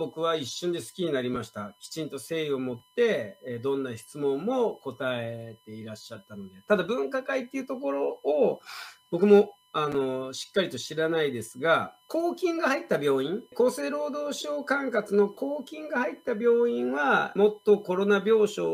僕は一瞬で好きになりました。きちんと誠意を持って、えどんな質問も答えていらっしゃったので、ただ分科会っていうところを僕もあのしっかりと知らないですが、抗菌が入った病院、厚生労働省管轄の抗菌が入った病院は、もっとコロナ病床